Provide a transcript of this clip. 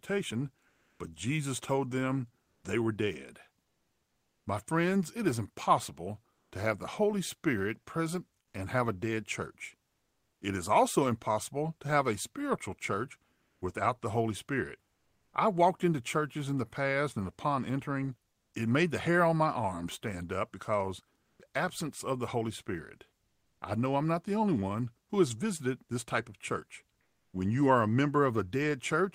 reputation, but Jesus told them they were dead. My friends, it is impossible to have the Holy Spirit present and have a dead church. It is also impossible to have a spiritual church without the Holy Spirit. I walked into churches in the past, and upon entering, it made the hair on my arm stand up because the absence of the Holy Spirit. I know I'm not the only one who has visited this type of church. When you are a member of a dead church,